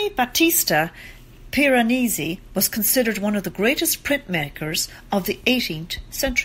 Battista Piranesi was considered one of the greatest printmakers of the eighteenth century.